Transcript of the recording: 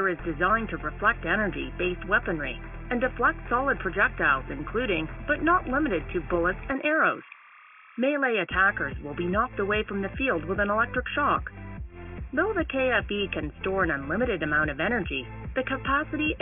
is designed to reflect energy-based weaponry and deflect solid projectiles including, but not limited to, bullets and arrows. Melee attackers will be knocked away from the field with an electric shock. Though the KFE can store an unlimited amount of energy, the capacity